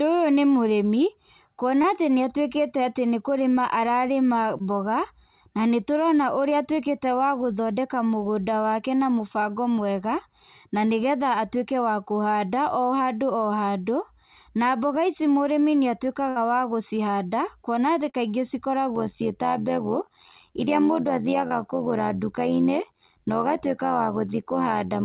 ũyũ nĩ mũrĩmi, kwona atĩ nĩ atuĩkĩte atĩ nĩ kũrĩma ararĩma mboga, na nĩtũrona ũrĩa atuĩkĩte wa gũthondeka mũgũnda wake na mũbango mwega na nĩgetha atuĩke wa kũhanda o handũ , o handũ. Na mboga ici mũrĩmi nĩ atuĩkaga wa gũcihanda kwona atĩ kaingĩ cikoragwo ciĩtambegũ iria mũndũ athiaga kũgũra duka-inĩ no gatuĩka wa gũthiĩ kũhanda mũgũnda-inĩ